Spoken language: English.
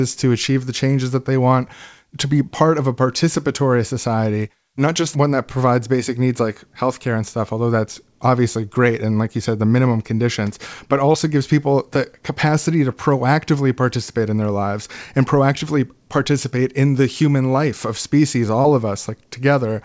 to achieve the changes that they want, to be part of a participatory society, not just one that provides basic needs like healthcare and stuff, although that's obviously great and like you said the minimum conditions but also gives people the capacity to proactively participate in their lives and proactively participate in the human life of species all of us like together